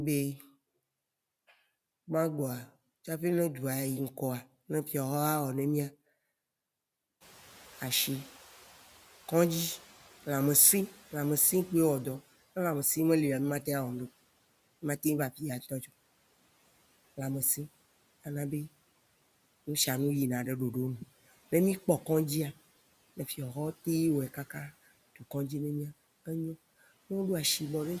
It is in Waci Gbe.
be mãgua tsã ƒe ne dzua ya yi ŋkɔa ne fiɔhɔ wa wɔ nɛ mía. Ashi, kɔ̃dzi, lame sẽ lame sẽ kpoe wɔdɔ. Ne lame sẽ me lioa mi ma te a wɔ ŋɖe kpeo, mí ma te va fia tsão. Lame sẽ ena be mí sha nu yina ɖe ɖodome. Ne mí kpɔ kɔ̃dzia, le fiɔhɔ te wɔe kaka tu kɔ̃dzi nɛ mía enyo.